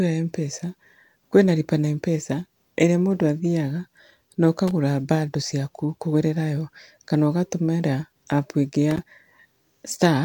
ĩyo ya mpesa, kwĩna lipa na mpesa, ĩrĩa mũndũ athiaga, na ũkagũra bundle ciaku kũgerera yo, kana ũgatũmĩra apu ĩngĩ ya star